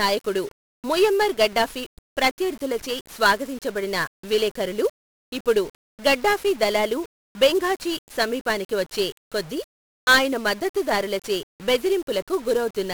నాయకుడు Muammar Gaddafi ప్రత్యర్థులచే స్వాగతించబడిన విలేఖరులు, ఇప్పుడు గడ్డాఫీ దళాలు బెంఘాజీ సమీపానికి వచ్చే కొద్దీ ఆయన మద్దతుదారులచే బెదిరింపులకు గురవుతున్నారు.